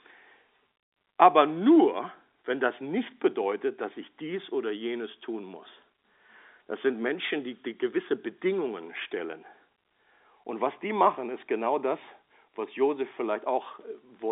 Aber nur, wenn das nicht bedeutet, dass ich dies oder jenes tun muss. Das sind Menschen, die, die gewisse Bedingungen stellen. Und was die machen, ist genau das, was Josef vielleicht auch